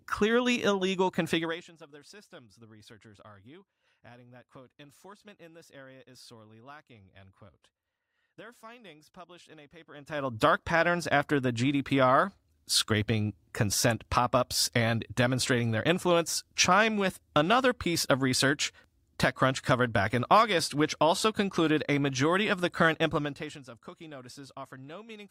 clearly illegal configurations of their systems, the researchers argue, adding that, quote, enforcement in this area is sorely lacking, end quote. Their findings, published in a paper entitled Dark Patterns After the GDPR, scraping consent pop ups and demonstrating their influence, chime with another piece of research TechCrunch covered back in August, which also concluded a majority of the current implementations of cookie notices offer no meaningful